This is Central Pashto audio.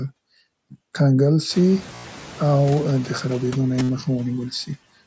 ا کنګل سي او د خرابیدونو یې مخه ونیول سي.